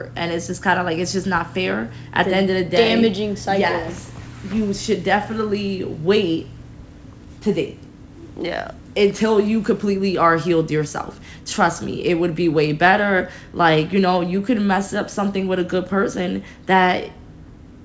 and it's just kind of like it's just not fair at the, the end of the day damaging cycle yes you should definitely wait to date yeah until you completely are healed yourself. Trust me, it would be way better. Like, you know, you could mess up something with a good person that